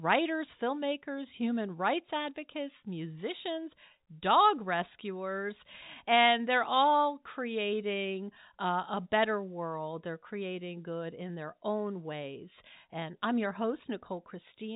writers, filmmakers, human rights advocates, musicians, dog rescuers, and they're all creating uh, a better world. They're creating good in their own ways. And I'm your host, Nicole Christina,